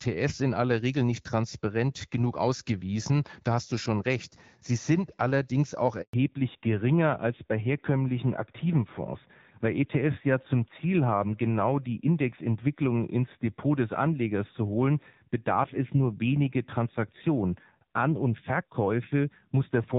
ETFs in aller Regel nicht transparent genug ausgewiesen. Da hast du schon recht. Sie sind allerdings auch erheblich geringer als bei herkömmlichen aktiven Fonds, weil ETFs ja zum Ziel haben, genau die Indexentwicklung ins Depot des Anlegers zu holen, bedarf es nur wenige Transaktionen. An- und Verkäufe muss der